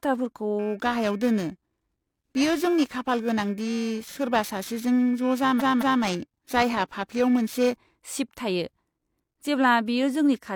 बाथ्राफोरखौ गाहायाव दोनो। बेयो जोंनि खाफालगोनां दि सोरबा सासेजों ज' जानाय जायहा फाफ्लिआव मोनसे चिप थायो, जेब्ला बेयो जोंनि